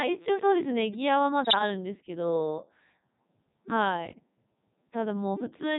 一応そうですね。ギアはまだあるんですけど、はい。ただもう普通